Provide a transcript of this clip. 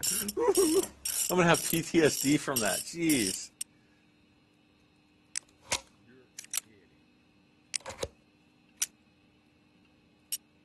have PTSD from that. Jeez.